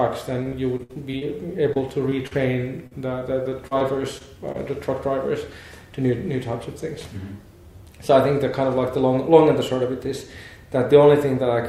trucks then you would be able to retrain the, the, the drivers uh, the truck drivers to new, new types of things mm-hmm. So I think the kind of like the long, long and the short of it is that the only thing that I